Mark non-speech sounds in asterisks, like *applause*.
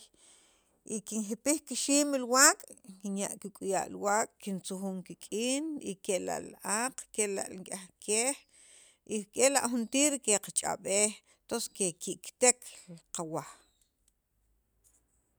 y jinjipij kixiim li waak' kinya' kik'uya' li waak', kintzujun kik'in y kela' li aaq, kela' nik'yaj kyej y ela' juntir qach'ab'ej tons keki'kitek qawaj *noise*